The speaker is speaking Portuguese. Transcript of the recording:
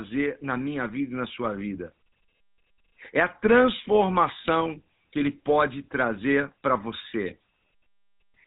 fazer na minha vida e na sua vida. É a transformação que ele pode trazer para você.